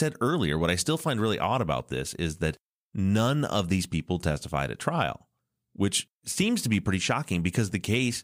said earlier, what I still find really odd about this is that none of these people testified at trial, which seems to be pretty shocking because the case